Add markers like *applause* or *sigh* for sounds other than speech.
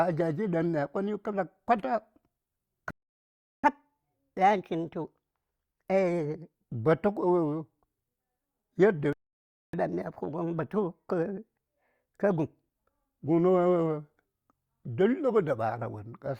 a gya gi daŋ mya koni kota-kota kab yan chintu: *hesitation* batu ŋə *hesitation* yadiyoda? myauŋən batu ŋə *hesitation* kə guŋ, Guŋ nə dullu daɓara won